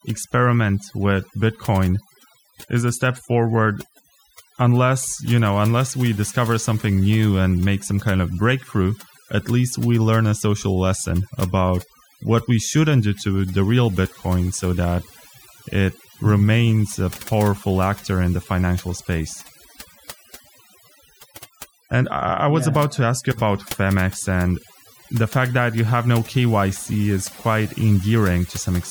experiment with Bitcoin is a step forward unless, you know, unless we discover something new and make some kind of breakthrough, at least we learn a social lesson about what we shouldn't do to the real Bitcoin so that it remains a powerful actor in the financial space. And I, I was yeah. about to ask you about Phemex and the fact that you have no KYC is quite endearing to some